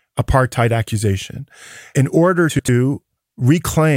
apartheid accusation in order to reclaim